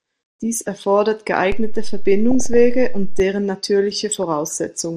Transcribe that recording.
Dies erfordert geeignete Verbindungswege und deren natürliche Voraussetzungen.